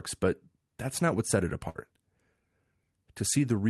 but that's not what set it apart. To see the real